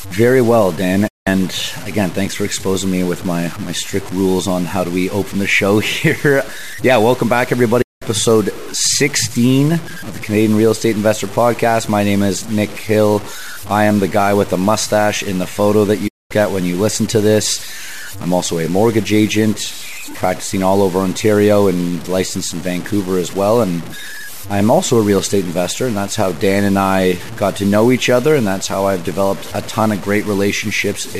Very well, Dan. And again, thanks for exposing me with my, my strict rules on how do we open the show here. yeah, welcome back, everybody. Episode 16 of the Canadian Real Estate Investor Podcast. My name is Nick Hill. I am the guy with the mustache in the photo that you at when you listen to this. I'm also a mortgage agent practicing all over Ontario and licensed in Vancouver as well. And I'm also a real estate investor, and that's how Dan and I got to know each other. And that's how I've developed a ton of great relationships